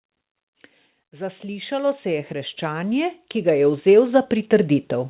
Zaslišalo se je hreščanje, ki ga je vzel za pritrditev.